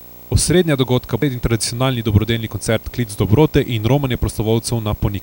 Osrednja dogodka bosta sredin tradicionalni dobrodelni koncert Klic dobrote in romanje prostovoljcev na